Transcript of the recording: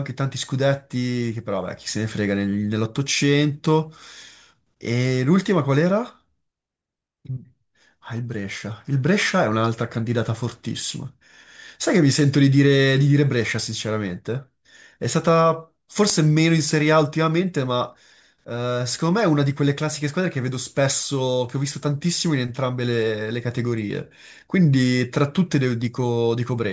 anche tanti scudetti, che però, beh, chi se ne frega, nel- nell'Ottocento. E l'ultima qual era? Ah, il Brescia. Il Brescia è un'altra candidata fortissima. Sai che mi sento di dire, di dire Brescia, sinceramente? È stata forse meno in Serie A ultimamente, ma eh, secondo me è una di quelle classiche squadre che vedo spesso, che ho visto tantissimo in entrambe le, le categorie. Quindi tra tutte le- dico, dico